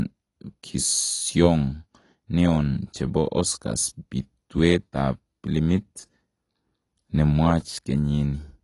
pkisyoong neon chebo Oscars bitweetab pilimiit nenwach kenyinii.